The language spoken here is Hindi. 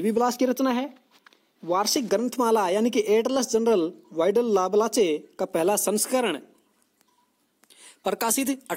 भी ब्लास की रचना है वार्षिक ग्रंथमाला यानी कि एटलस जनरल वाइडल लाबलाचे का पहला संस्करण प्रकाशित